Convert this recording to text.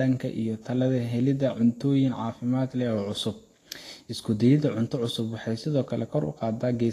dhadhanka, iyo xitaa helidda cuntooyin caafimaad leh oo cusub. Isku dayidda cunto cusub waxay sidoo kale kor u qaadaa